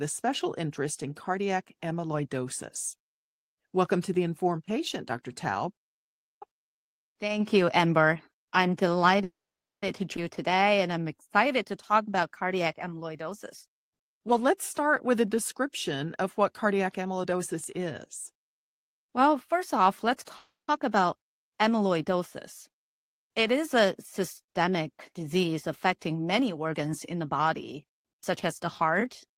a special interest in cardiac amyloidosis. Welcome to the Informed Patient, Dr. Taub. Thank you, Amber. I'm delighted to join you today, and I'm excited to talk about cardiac amyloidosis. Well, let's start with a description of what cardiac amyloidosis is. Well, first off, let's talk about amyloidosis. It is a systemic disease affecting many organs in the body, such as the heart,